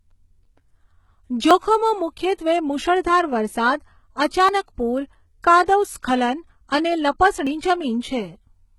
જોખમો મુખ્યત્વે મૂશળધાર વરસાદ, અચાનક પૂર, કાદવ સ્ખલન અને લપસણી જમીન છે.